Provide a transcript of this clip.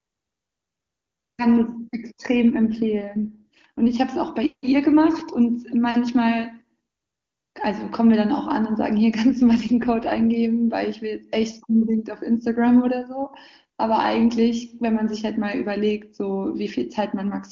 kann es extrem empfehlen. Und ich habe es auch bei ihr gemacht und manchmal, also kommen wir dann auch an und sagen, hier kannst du mal den Code eingeben, weil ich will jetzt echt unbedingt auf Instagram oder so. Aber eigentlich, wenn man sich halt mal überlegt, so wie viel Zeit man